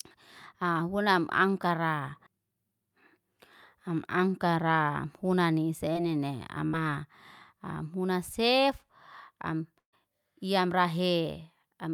Haa hulam angkara, ham angkara huna nisene ne amaa. Ham huna sef, am hia amra hee. Am